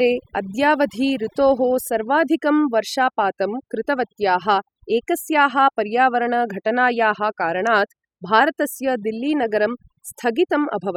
अद्यावधि ऋतोः सर्वाधिकं वर्षापातं कृतवत्याः एकस्याः पर्यावरण घटनायाः कारणात्, भारतस्य दिल्लीनगरं स्थगितम् अभवत्।